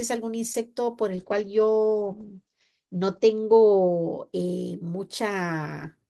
es algún insecto por el cual yo no tengo eh, mucha,